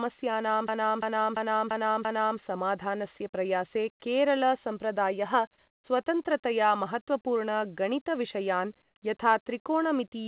समस्यानां समाधानस्य प्रयासे केरल सम्प्रदायः स्वतन्त्रतया महत्त्वपूर्ण गणित विषयान् यथा त्रिकोणमितीय